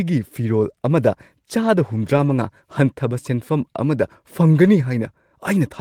ꯐꯤꯔꯣꯜ ꯑꯃꯗ ꯆꯥꯗ ꯷꯵ ꯍꯟꯊꯕ ꯁꯦꯟꯐꯝ ꯑꯃꯗ ꯐꯪꯒꯅꯤ ꯍꯥꯏꯅ ꯑꯩꯅ